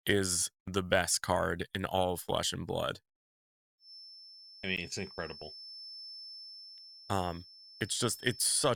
is the best card in all of Flesh and Blood. I mean, it's incredible. Um, it's just it's such